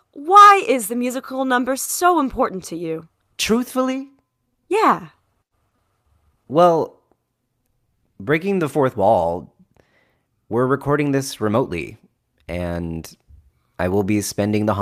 why is the musical number so important to you? Truthfully? Yeah. Well, breaking the fourth wall, we're recording this remotely. And I will be spending the